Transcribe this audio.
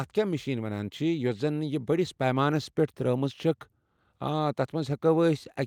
اتھ کیاہ مشیٖن ونان چھِ یۄس زن یہِ بٔڈِس پیمانس پٮ۪ٹھ ترٲومٕژ چھکھ اۭں تتھ منٛز ہیٚکو أسۍ